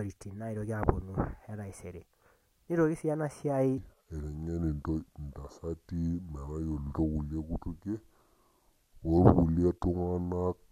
naitoki aapuonu e taisere. Neitoki sii ena siai aiteng'en intasati metayoloutuo inkulie kutukie o kulie tung'anak,